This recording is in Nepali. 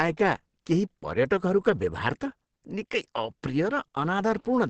आएका केही पर्यटकहरूका व्यवहार त निकै अप्रिय र अनादरपूर्ण